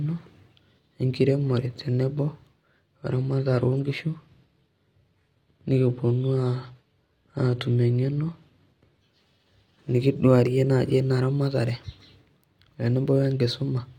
e nkiremore tenebo weramatare oo nkishu nikipwonu aatum eng'eno nikidwaarie naaji ina ramatare tenebo wenkisuma,